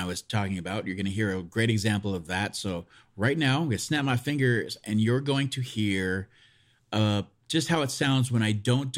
I was talking about. You're going to hear a great example of that. So, right now, I'm going to snap my fingers, and you're going to hear uh, just how it sounds when I don't